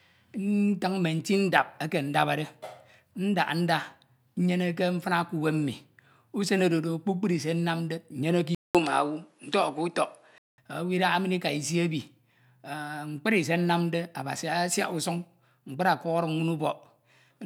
ntiñ mme nti ndap eke ndabade ndaha nda, nnyeneke nifina k’uwem mmi usen oro do kpukpri se nnamde nnyeneke ika ma owu nfọhọke utọk, owu idaha min ika isi ebi, euh mkpri se nnamde Abasi asiak usañ mkpri ọkuk ọduk inñ ubọk,